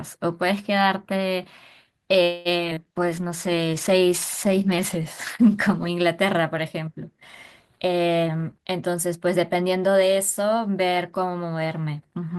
o puedes quedarte, eh, pues, no sé, seis, seis meses, como Inglaterra, por ejemplo. Em, entonces, pues dependiendo de eso, ver cómo moverme. Ujú.